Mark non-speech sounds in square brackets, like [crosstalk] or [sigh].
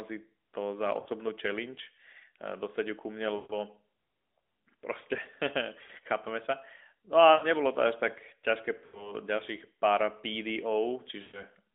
si to za osobnú challenge e, dostať ju ku mne, lebo proste [laughs] chápeme sa. No a nebolo to až tak ťažké po ďalších pár PDO, čiže